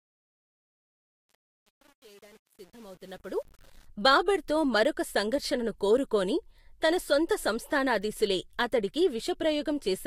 బాబర్కు వ్యతిరేకంగా మరొక యుద్ధం చేయడానికి సిద్ధమవుతున్నప్పుడు, బాబర్తో మరొక సంఘర్షణను కోరుకోని, తన సొంత సంస్థానాధీశులే అతడికి విషప్రయోగం